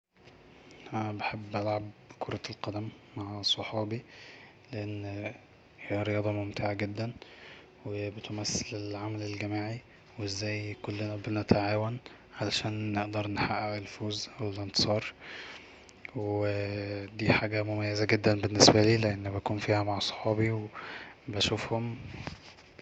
انا بحب العب كره القدم مع صحابي لأن هي رياضة ممتعة جدا وبتمثل العمل الجماعي وازاي كلنا نتعاون علشان نقدر نحقق الفوز أو الانتصار ودي حاجة مميزة جدا بالنسبالي لاني بكون فيها مع صحابي وبشوفهم